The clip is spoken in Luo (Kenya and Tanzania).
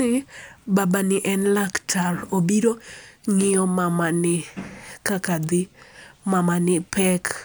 babani en laktar, obiro ng'iyo mamani kaka dhi mamani pek,